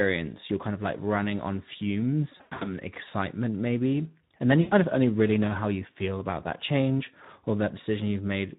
experience. You're kind of like running on fumes, um, excitement maybe, and then you kind of only really know how you feel about that change or that decision you've made